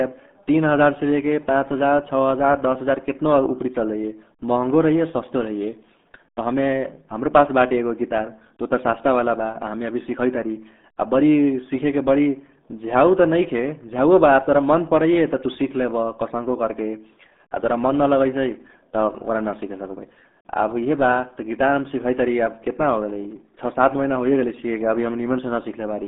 आब तीन हजारसे लेके पाच हजार छ हजार दस हजार केतनो उपरि चल जाइये महंगों रहैये सस्तो रहैये। त हमे हमरो पास बाते एगो गिटार त उत सस्तावाला बा आ हमे अभी सिखैतरी। आ बरी सीखेके बरी झ्याऊ त नैखे झ्याऊवो बा आब तोरा मन परैये त तु सिख लेब कसंको कर्के। आ तोरा मन न लगैसै त ओकरा सीखे सकबै। आब उहे बा त गिटार हम सिखाइतारी आब केतना होगेलै छ सात महिना होइये गेलै सीखेके अभी हम निमनसे न सिखले बारी